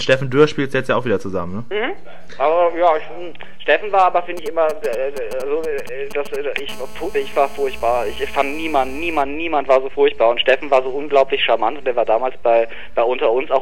Steffen Dürr spielst du jetzt ja auch wieder zusammen, ne? Mhm. Aber ja, ich, hm, Steffen war aber, finde ich, immer also, das, ich, ich war furchtbar. Ich, ich fand niemand, niemand, niemand war so furchtbar. Und Steffen war so unglaublich charmant und der war damals bei, bei unter uns auch